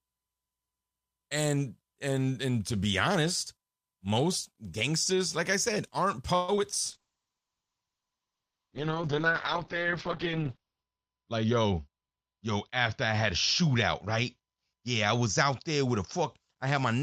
And and and to be honest, most gangsters, like I said, aren't poets. You know, they're not out there fucking like, yo, Yo, after I had a shootout, right? Yeah, I was out there with a fuck. I had my